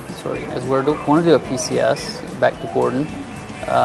sort of. As we're do, want to do a PCS back to Gordon, uh,